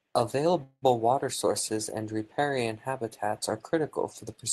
Available water sources and riparian habitats are critical for the